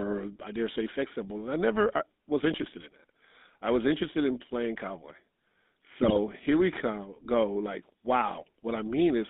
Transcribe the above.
or I dare say sex symbol. And I never I was interested in that. I was interested in playing cowboy. So here we come, go. Like, wow, what I mean is,